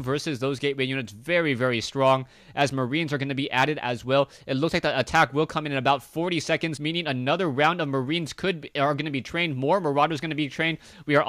versus those gateway units, very, very strong, as Marines are going to be added as well. It looks like the attack will come in in about 40 seconds, meaning another round of Marines could be, are going to be trained. More Marauders going to be trained. We are